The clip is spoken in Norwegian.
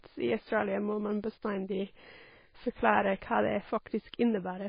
i Australia må man bestandig forklare hva det faktisk innebærer.